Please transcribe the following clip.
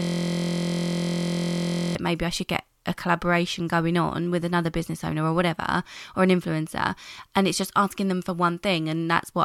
just it, maybe I should get a collaboration going on with another business owner or whatever, or an influencer. And it's just asking them for one thing, and that's what